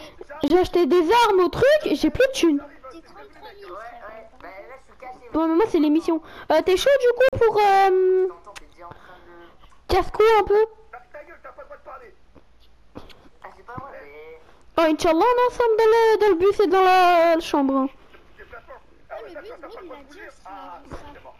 J'ai acheté des armes au truc et j'ai plus de thunes. Bon, mais moi, c'est l'émission. Euh, t'es chaud, du coup, pour... Euh, Casse-cou, un peu Oh, Inch'Allah, on est ensemble dans le, dans le bus et dans la chambre. Hein oui, Will, il a dit on sera, on, sera, ah,